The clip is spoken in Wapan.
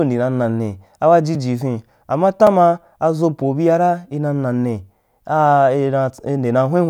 ndi na nane a wayiji vin a ma tamara aʒo po bia va ina nane pa ina in de na hwenhwen